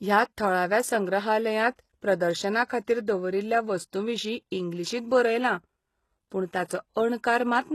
ह्या थळाव्या संग्रहालयांत प्रदर्शनाखातीर दवरिल्ल्या वस्तूंविशीं इंग्लीशींत बरयलां, पूण ताचो अणकार मात